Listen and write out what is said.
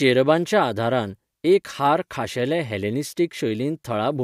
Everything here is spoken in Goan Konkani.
चेरबांच्या आदारान, एक हार खाशेले हेलेनिस्टीक शैलींत थळा